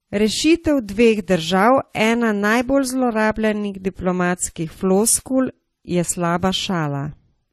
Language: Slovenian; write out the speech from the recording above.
Rešitev dveh držav, ena najbolj zlorabljenih diplomatskih floskul, je slaba šala.